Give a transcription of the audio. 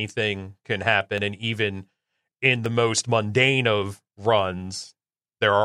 anything can happen, and even in the most mundane of runs, there are